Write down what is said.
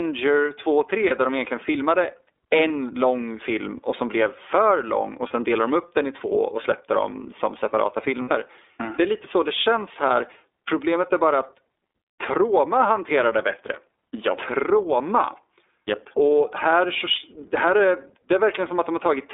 Avenger 2 och 3 där de egentligen filmade mm. en lång film och som blev för lång och sen delade de upp den i två och släppte dem som separata filmer. Mm. Det är lite så det känns här. Problemet är bara att Troma hanterar det bättre. Ja. Troma Yep. Och här, här är, det är verkligen som att de har tagit